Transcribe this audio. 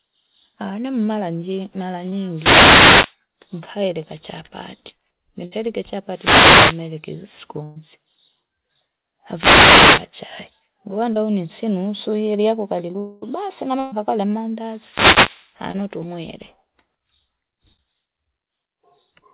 Amni mala nje mala nyingi nkaheleka kachapati ntaelike chapati basi skonzi navitumwela na chai, uwanda nsunuusu wela weli yako kaliluusu basi na mafo kali maandazi anautu mwele.